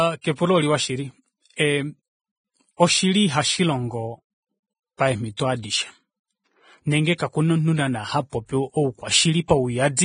kepulo oliwa shili em oshili ihashilongo paemito adishe, nenge kakuna omunhu naana hapopi oukwashili pauyadi